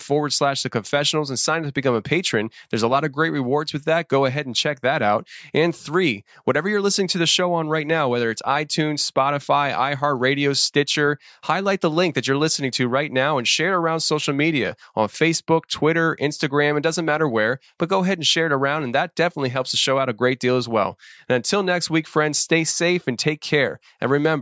forward slash the confessionals and sign up to become a patron. There's a lot of great rewards with that. Go ahead and check that out. And three, whatever you're listening to the show on right now, whether it's iTunes, Spotify, iHeartRadio, Stitcher, highlight the link that you're listening to right now and share it around social media on Facebook, Twitter, Instagram. It doesn't matter where, but go ahead and share it around. And that definitely helps helps the show out a great deal as well. And until next week, friends, stay safe and take care. And remember,